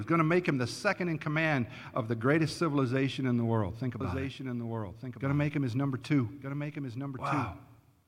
was going to make him the second in command of the greatest civilization in the world. Think about it. Going to make him his number two. Wow.